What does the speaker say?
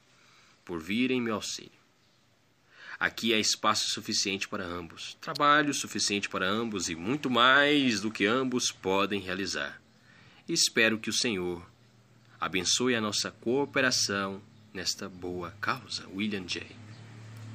por vir em meu auxílio. Aqui há espaço suficiente para ambos, trabalho suficiente para ambos e muito mais do que ambos podem realizar. Espero que o Senhor abençoe a nossa cooperação nesta boa causa. William J.